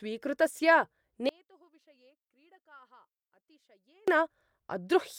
स्वीकृतस्य अद्रुह्यन्।